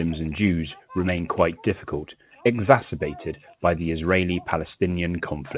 and Jews remain quite difficult, exacerbated by the Israeli-Palestinian conflict.